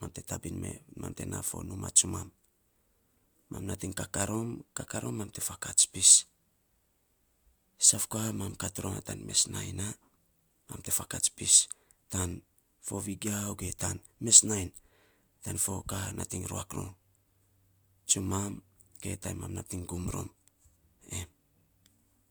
mam te tabin mem, mam te naa fo numaa tsumam, mam nating kakaa rom mam te fakats pis, saf ka, mam kat rom ya tan mes nainy na, mam te fakats pis tan fo vegiau ge tan fo mes nainy, ta fo ka, nating ruak non, tsumam, ge taim mam nating gum rom.